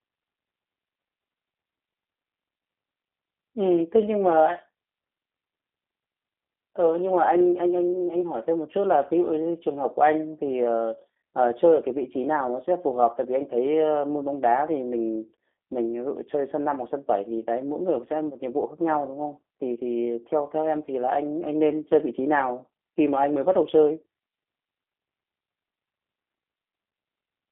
Ừ. Thế nhưng mà Ờ, nhưng mà anh anh anh anh hỏi thêm một chút là ví dụ như trường hợp của anh thì ờ, ờ, chơi ở cái vị trí nào nó sẽ phù hợp tại vì anh thấy ờ, môn bóng đá thì mình mình ví dụ chơi sân 5 hoặc sân 7 thì đấy mỗi người sẽ một nhiệm vụ khác nhau đúng không? Thì thì theo theo em thì là anh anh nên chơi vị trí nào khi mà anh mới bắt đầu chơi